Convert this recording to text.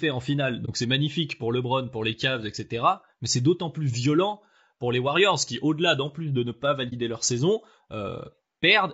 fait en finale, donc c'est magnifique pour LeBron, pour les Cavs, etc. Mais c'est d'autant plus violent pour les Warriors qui, au-delà d'en plus de ne pas valider leur saison, euh, perdent